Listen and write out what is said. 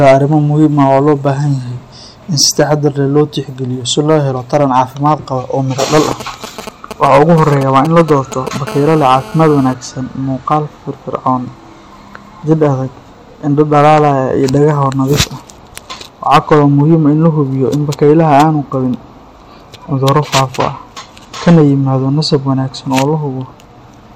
arrimo muhiim ah oo loo baahan yahay in si taxadar leh loo tixgeliyo si loo helo taran caafimaad qaba oo miro-dhal ah. Waxa ugu horreeya waa in la doorto bakayle leh caafimaad wanaagsan, muuqaal firfircoon, jidh adag, indho dhalaalaya, iyo dhagaha oo nadiif ah. Waxa kale oo muhiim ah in la hubiyo in bakaylaha aanu qabin cudurro faafo ah, kana yimaaddo nasab wanaagsan oo la hubo